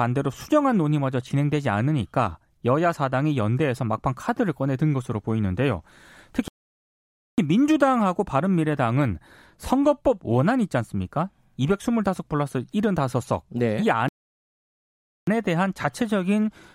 반대로 수정안 논의마저 진행되지 않으니까 여야 사당이 연대해서 막판 카드를 꺼내든 것으로 보이는데요. 특히 민주당하고 바른미래당은 선거법 원안 있지 않습니까? 225 플러스 75석 네. 이 안에 대한 자체적인